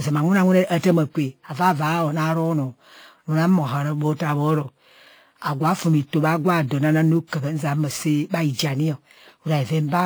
ozama awunawune ataa kwe awaawa anaa ara onoo no nan bhahara bho taa moo ro agwo a fumeto bha gwa don anan rokaha nzia ma saa bhaujani ara bhaven baa